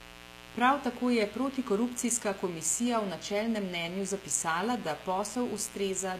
Prav tako je protikorupcijska komisija v načelnem mnenju zapisala, da posel ustreza